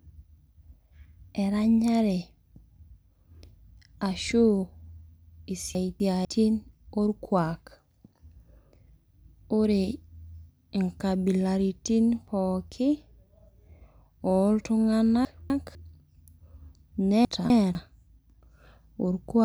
eranyare ashu isiaitin orkuak. Ore inkabilaritin pookin, oltung'anak, neeta orkuak